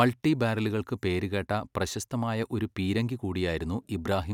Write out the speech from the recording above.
multi ബാരലുകൾക്ക് പേരുകേട്ട പ്രശസ്തമായ ഒരു പീരങ്കി കൂടിയായിരുന്നു ഇബ്രാഹിം